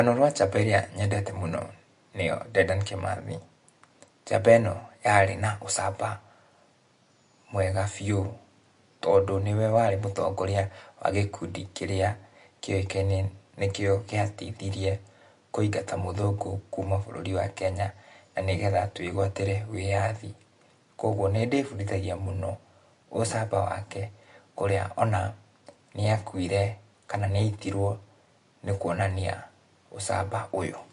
rwa njamba iria nyendete mũno, nĩyo Dedan Kimathi. Njamba ĩno yarĩ na ũcamba, mwega biũ, tondũ nĩwe warĩ mũtongoria wa gĩkundi kĩrĩa kĩoĩkaine nĩkĩo gĩateithirie kũingata mũthũngũ kuma bũrũri wa Kenya, na nĩgetha twĩgũatĩre wĩyathi. Kuoguo nĩndĩbundithagia mũco ũcamba wake, kũrĩa ona nĩakuire, kana nĩaitirwo, nĩkuonania ũcamba ũyũ.